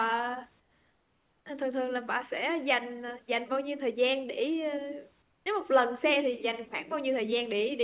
bà thường thường là bà sẽ dành dành bao nhiêu thời gian để ờ, nếu một lần xem thì dành khoảng bao nhiêu thời gian để để